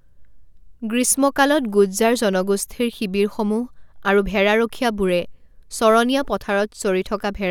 গ্ৰীষ্মকালত গুজ্জাৰ জনগোষ্ঠীৰ শিবিৰসমূহ আৰু ভেড়াৰখীয়াবোৰে চৰণীয়া পথাৰত চৰি থকা